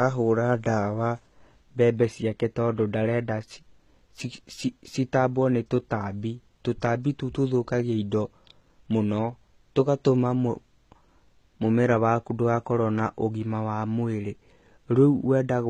arahũra ndawa mbembe ciake, tondũ ndarenda citambwo nĩ tũtambi. Tũtambi tũu tũthũkagia indo mũno, tũgatũma mũmera waku ndũgakorwo na ũgima wa mwĩrĩ, rĩũ wendagwo